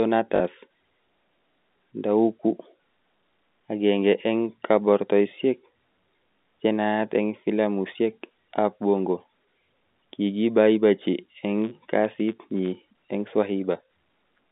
Donatus Ndauku- agenge eng' kabartoisiek chenaat eng' filamushek ap bongo; kigibaibaichi eng' kasiit nyi eng 'Swahiba'.